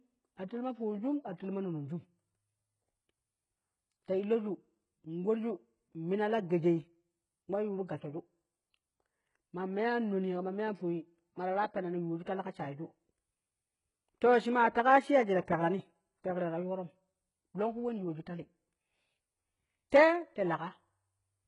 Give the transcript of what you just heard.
a ti tel ma fowungu a ti tel ma nonoju ta iloju in warju mina la gejee wa yuru gashoju ma me an nono kama me an fowe ma ma ta wa penei yuwoju tale kan shaiju. To shima teka sa shii ta pekrane, pekro ta yaroo lanku yuwoju tale tei te lega,